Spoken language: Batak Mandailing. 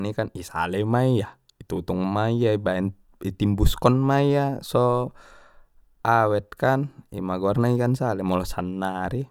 i kan i sale ma ia itutung ma ia i baen itimbuskon ma ia so awet kan ima goarna ikan sale molo sannari